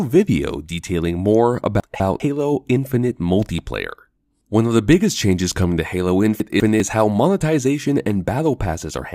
video detailing more about Halo Infinite multiplayer. One of the biggest changes coming to Halo Infinite is how monetization and battle passes are